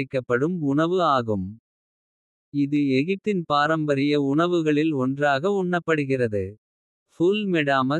தயாரிக்கப்படும் உணவு ஆகும் இது எகிப்தின் பாரம்பரிய. உணவுகளில் ஒன்றாக உண்ணப்படுகிறது ஃபுல் மெடாமஸ்.